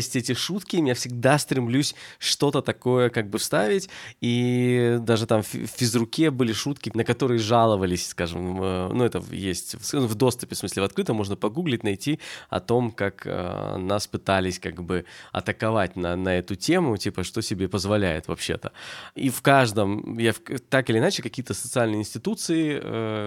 есть эти шутки, я всегда стремлюсь что-то такое как бы вставить, и даже там в физруке были шутки, на которые жаловались, скажем, э, ну это есть в доступе, в смысле в открытом, можно погуглить, найти о том, как э, нас пытались как бы атаковать на, на эту тему, типа, что себе позволяет вообще-то. И в каждом, я так или иначе, какие-то социальные институции,